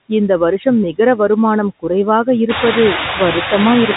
இந்த வருஷம் நிகர வருமானம் குறைவாக இருப்பது வருத்தமா